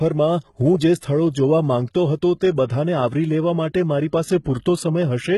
સફરમાં હું જે સ્થળો જોવા માંગતો હતો તે બધાંને આવરી લેવા માટે મારી પાસે પૂરતો સમય હશે?